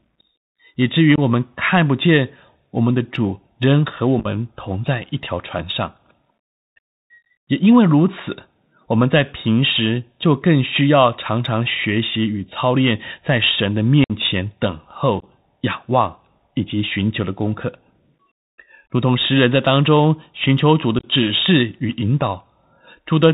以至于我们看不见我们的主人和我们同在一条船上。也因为如此，我们在平时就更需要常常学习与操练，在神的面前等候、仰望以及寻求的功课。如同诗人在当中寻求主的指示与引导，主的